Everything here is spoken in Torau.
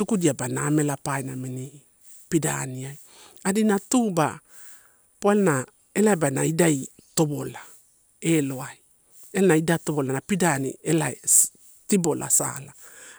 dukudiaba ia amelapae amini pidaniai adi na tu ba poana elai ba na dai towola eloai, ela na idai towola na pidani elai tibola sala